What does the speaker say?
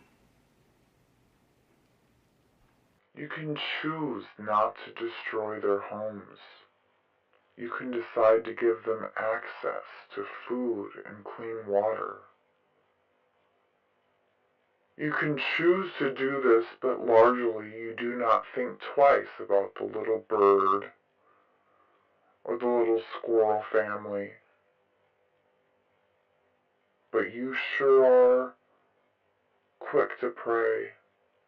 You can choose not to destroy their homes. You can decide to give them access to food and clean water. You can choose to do this, but largely you do not think twice about the little bird or the little squirrel family. But you sure are quick to pray,